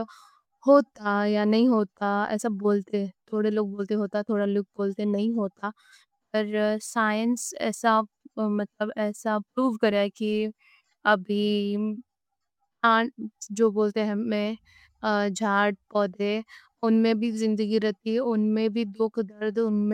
ہوتا یا نہیں ہوتا ایسا بولتے ہیں تھوڑے۔ لوگ بولتے ہوتا، تھوڑا لوگ بولتے نہیں ہوتا، پر ایسا پروف کریا کہ جو جھاڑ رہتے یا پھول پودے رہتے اُن میں بھی زندگی رہتی، اُن میں بھی دُکھ درد